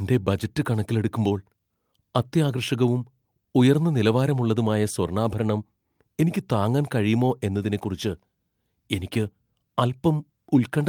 എന്റെ ബജറ്റ് കണക്കിലെടുക്കുമ്പോൾ, അത്യാകർഷകവും , ഉയർന്ന നിലവാരമുള്ളതുമായ സ്വർണ്ണാഭരണം എനിക്ക് താങ്ങാൻ കഴിയുമോ എന്നതിനെക്കുറിച്ച് എനിക്ക് അൽപ്പം ഉൽക്കണ്ഠ